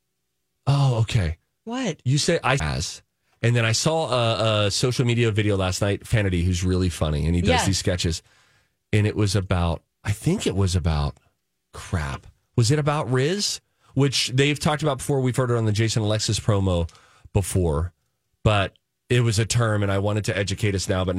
Oh, okay. What? You say I jazz. And then I saw a, a, social media video last night Kennedy, who's really funny, and he does yeah. these sketches. And it was about, I think it was about crap. Was it about Riz? Which they've talked about before. We've heard it on the Jason Alexis promo before, but it was a term, and I wanted to educate us now, but